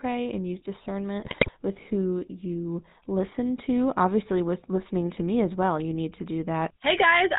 pray and use discernment with who you listen to. Obviously, with listening to me as well, you need to do that. Hey guys,